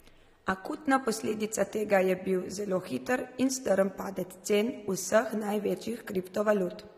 Akutna posledica tega je bil zelo hiter in strm padec cen vseh največjih kriptovalut.